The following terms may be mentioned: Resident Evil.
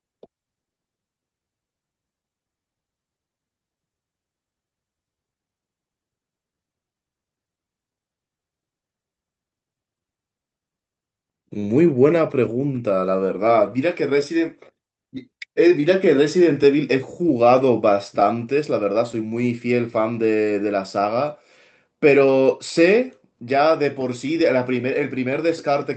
Muy buena pregunta, la verdad. Mira que Resident... eh, mira que Resident Evil he jugado bastantes, la verdad, soy muy fiel fan de, de la saga. Pero sé ya de por sí, de la primer- el primer descarte